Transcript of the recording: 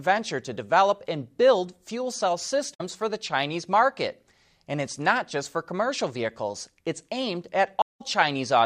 venture to develop and build fuel cell systems for the Chinese market. And it's not just for commercial vehicles, it's aimed at Chinese